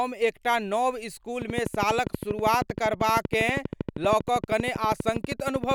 एकटा नव इसकुलमे सालक शुरुआत करबाकेँ लय कऽ कने आशङ्कित अनुभव